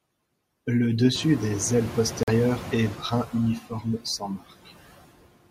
Le dessus des ailes postérieures est brun uniforme sans marques.